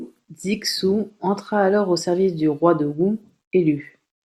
Zixu entra alors au service du roi de Wu, Helü.